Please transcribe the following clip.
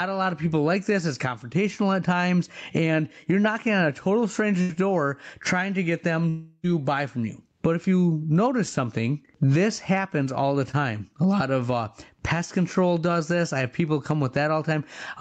a lot of people like this. It's confrontational at times, and you're knocking on a total stranger's door trying to get them to buy from you. But if you notice something, this happens all the time. A lot of uh, pest control does this. I have people come with that all the time.